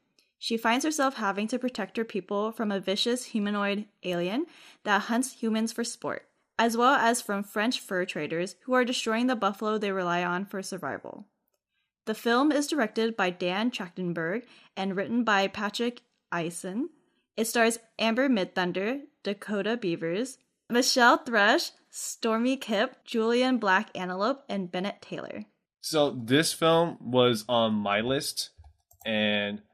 She finds herself having to protect her people from a vicious humanoid alien that hunts humans for sport, as well as from French fur traders who are destroying the buffalo they rely on for survival. The film is directed by Dan Trachtenberg and written by Patrick Aison. It stars Amber Midthunder, Dakota Beavers, Michelle Thrush, Stormee Kipp, Julian Black Antelope, and Bennett Taylor. So this film was on my list, and